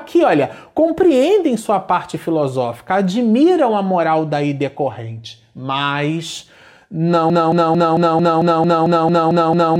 aqui, olha, compreendem sua parte filosófica, admiram a moral daí decorrente, mas não